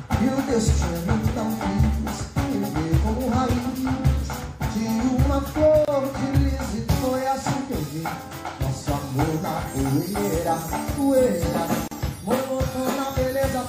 E o destino tão feliz Me vê como raiz De uma flor de lis E foi assim que eu vi Nosso amor na poeira, poeira Morou na beleza